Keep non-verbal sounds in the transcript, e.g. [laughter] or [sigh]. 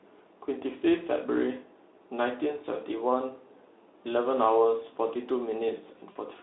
[noise] twenty Fifth February nineteen seventy one eleven hours forty two minutes and forty